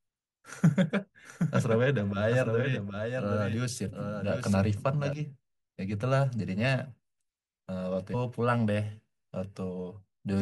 Surabaya udah bayar tapi eh, diusir. Nggak kena refund lagi. Ya gitulah. Jadinya eh, waktu itu aku pulang deh. Waktu